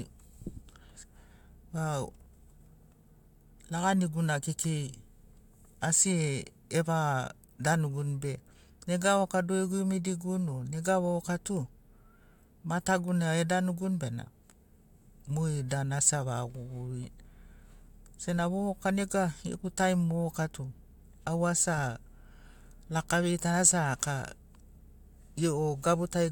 varau laganigu na kekei asi evaga danuguni be nega vovoka dogegu imidiguni, o nega vovoka tu matagu na edanuguni bena mogeri danu asi avaga gugururini. Sena vovoka nega, gegu taim vovoka tu au asi a laka vigitani asi araka rigo gabutari